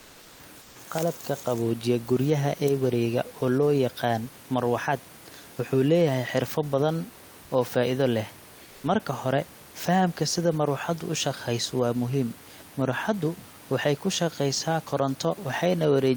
Qalabka qaboojiya guryaha ee wareega, oo loo yaqaan marawaxad, wuxuu leeyahay xirfado badan oo faa’iido leh. Marka hore, fahamka sida marawaxaddu u shaqeyso waa muhiim. Marawaxaddu waxay ku shaqeysaa koronto waxayna